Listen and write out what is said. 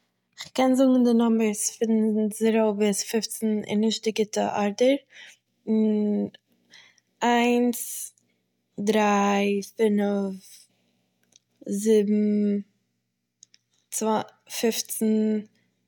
איך קען זאגן די נאמבערס פון זירא ביז פופצן איז נישט די גוטע ארדער, און איינס, דריי, פינף, זיבן, צווי- פופצן,